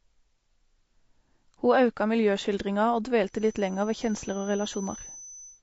Ho auka miljøskildringa og dvelte litt lenger ved kjensler og relasjonar.